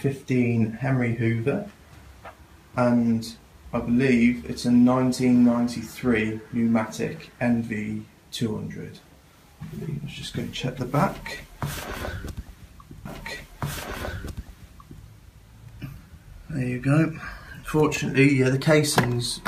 2015 Henry Hoover and I believe it's a 1993 Numatic NV200. Let's just go check the back. There you go. Unfortunately, yeah, the casing's